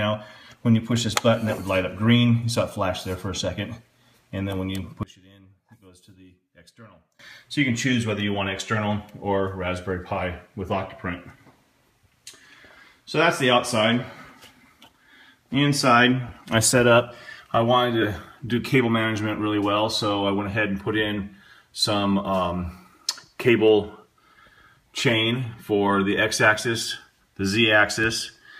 now. When you push this button, that would light up green. You saw it flash there for a second. And then when you push it in, it goes to the external. So you can choose whether you want external or Raspberry Pi with Octoprint. So that's the outside. The inside, I set up, I wanted to do cable management really well, so I went ahead and put in some um, cable chain for the x-axis, the z-axis,